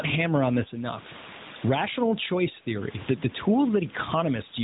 hammer on this enough. Rational choice theory, that the tools that economists